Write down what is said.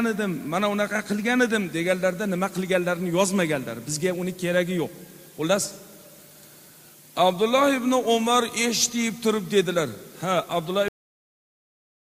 edim mana unaqa qilgan edim deganlarida nima qilganlarini yozmaganlar bizga uni keragi yo'q xullas abdulloh ibn umar eshitib turib dedilar ha abdulloh